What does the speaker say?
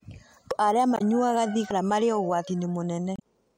arĩa manyuaga thigara marĩ ũgwati-inĩ mũnene.